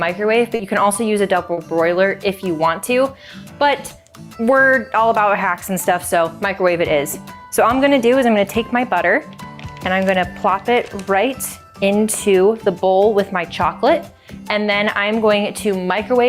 microwave, but you can also use a double broiler if you want to, but we're all about hacks and stuff, so microwave it is. So all I'm gonna do is I'm gonna take my butter and I'm gonna plop it right into the bowl with my chocolate and then I'm going to microwave